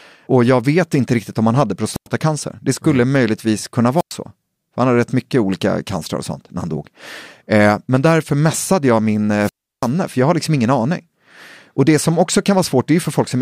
Och jag vet inte riktigt om han hade prostatacancer. Det skulle mm. möjligtvis kunna vara så. Han hade rätt mycket olika cancer och sånt när han dog. Eh, men därför mässade jag min eh, Janne, för jag har liksom ingen aning. Och det som också kan vara svårt, det är för folk som